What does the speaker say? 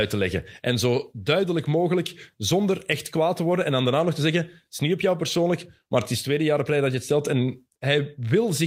te leggen. En zo duidelijk mogelijk, zonder echt kwaad te worden. En aan daarna nog te zeggen, het is niet op jou persoonlijk, maar het is tweede jaar op dat je het stelt. En hij wil zich